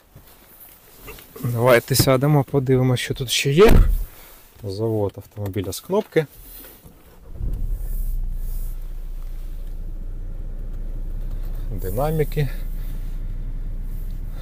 Давайте сядемо, подивимося, що тут ще є. Завод автомобіля з кнопки. Динаміки.